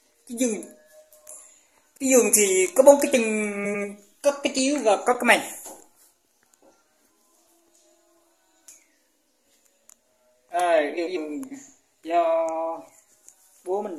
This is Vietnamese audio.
cái giường cái giường thì có bốn cái chân có cái chiếu và có cái màn à, cái giường do bố mình